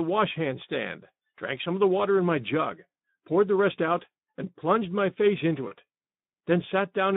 washhand stand, drank some of the water in my jug, poured the rest out, and plunged my face into it, then sat down